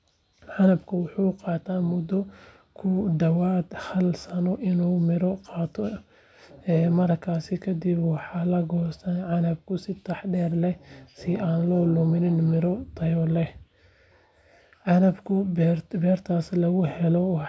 wuxuu qaataa muddo ku dhawaad hal sano inuu miro qaato, markaas kadib waxaa la goostaa canabka si taxadar leh si aan la u lumin miro tayo leh. Canabka beertaas laga helo